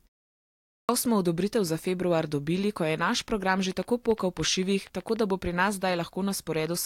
Žal smo odobritev za februar dobili, ko je naš program že tako pokal po šivih, tako da bo pri nas zdaj lahko na sporedu